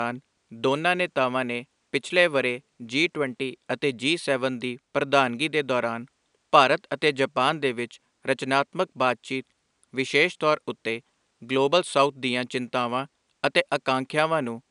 ਦੋਨਾਂ ਨੇਤਾਵਾਂ ਨੇ ਪਿਛਲੇ ਵਰ੍ਹੇ ਜੀ ਟਵੱਨਟੀ ਅਤੇ ਜੀ ਸੈਵਨ ਦੀ ਪ੍ਰਧਾਨਗੀ ਦੇ ਦੌਰਾਨ ਭਾਰਤ ਅਤੇ ਜਪਾਨ ਦੇ ਵਿੱਚ ਰਚਨਾਤਮਕ ਬਾਤਚੀਤ, ਵਿਸ਼ੇਸ਼ ਤੌਰ ਉੱਤੇ ਗਲੋਬਲ ਸਾਊਥ ਦੀਆਂ ਚਿੰਤਾਵਾਂ ਅਤੇ ਆਕਾਂਖਿਆਵਾਂ ਨੂੰ